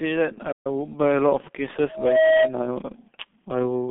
say that I won't buy a lot of cases but in the end ah I will